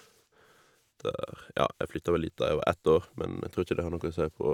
der Ja, jeg flytta vel dit da jeg var ett år, men jeg tror ikke det har noe å si på